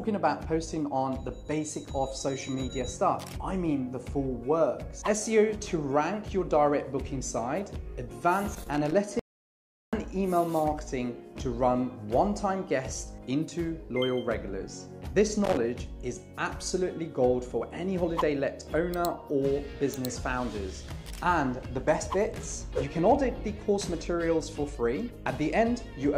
talking about posting on the basic of social media stuff. I mean the full works. SEO to rank your direct booking side, advanced analytics, and email marketing to run one time guests into loyal regulars. This knowledge is absolutely gold for any holiday let owner or business founders. And the best bits, you can audit the course materials for free. At the end, you